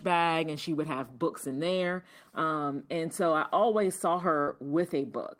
bag, and she would have books in there. Um, and so I always saw her with a book.